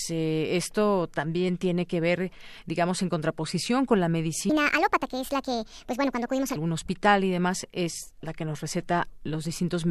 eh, esto también tiene que ver, digamos, en contraposición con la medicina alópata, que es la que, pues bueno, cuando acudimos a algún hospital y demás, es la que nos receta los distintos